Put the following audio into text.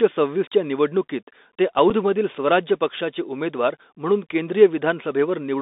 सव्हीसच्या निवडणुकीत ते औधमधील स्वराज पक्षाचे उमेदवार म्हणून केंद्रीय विधानसभेवर